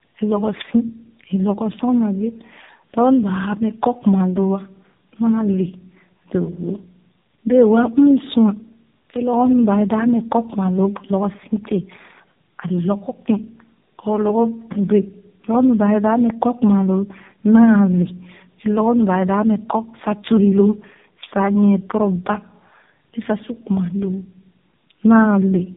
ee lorgor su ee lorgor su na ghe lorgor nu ba āā mɛ kɔ kunna loo ah naa le doo-wo bee woa m sua ee lorgor nu ba ee dap mɛ kɔ kunna loo bu lorgor su dèè a le lorgor kèn or lorgor bee lorgor m bee ee dap mɛ kɔ kunna loo naa le a le lorgor nu ba dap sa mɛ kɔ ture loo sa nyie poro ba ee sa su kuma loo naa le